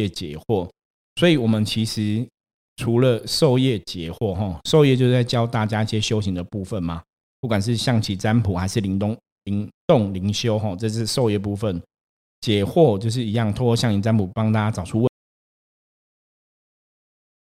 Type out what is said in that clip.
解惑。所以我们其实除了授业解惑哈，授业就是在教大家一些修行的部分嘛，不管是象棋、占卜还是灵东灵。动灵修，吼，这是授业部分；解惑就是一样，透过象形占卜帮大家找出问